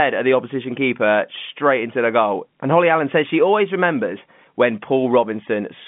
head of the opposition keeper, straight into the goal. And Holly Allen says she always remembers when Paul Robinson